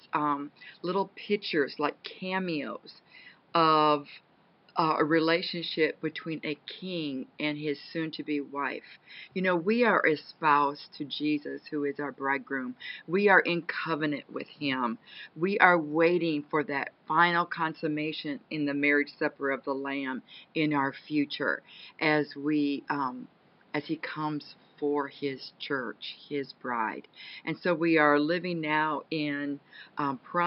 um, little pictures like cameos of uh, a relationship between a king and his soon to be wife. You know, we are espoused to Jesus, who is our bridegroom. We are in covenant with him. We are waiting for that final consummation in the marriage supper of the Lamb in our future as we. Um, as he comes for his church, his bride. And so we are living now in um,